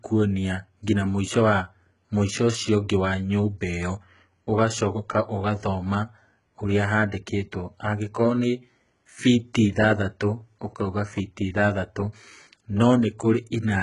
ĩrĩkuonia nginya mũico ũcio ũngĩ wa nyũmba ĩyo. Ũgacoka ũgathoma ũrĩa handĩkĩtwo, okorwo nĩ biti ithathatũ ũkoiga biti ithathatũ. No nĩ kũrĩ inanda